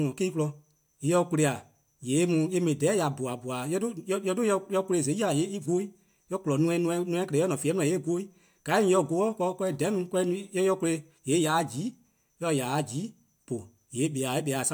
:bhin-dih, :mor eh 'dhu eh kpon-ih :zai' :yee' en vorn, :mor eh kpon neme, :mor :kele: :ne :febeh' 'di :yee eh vorn, :yee' :ka en vorn-a :yee' :kaa :dhororn'-a no eh kpon-ih, :yee' eh :ya 'de :giin', :ka eh :ya-a 'de :jiin', :yee' :buh, :yee' eh kpa